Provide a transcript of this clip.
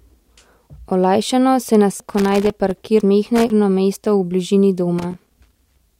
Olajšano se nasmehne, ko najde parkirno mesto v bližini doma.